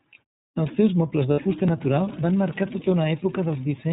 Els seus mobles fusta natural van marcar tota una època del disseny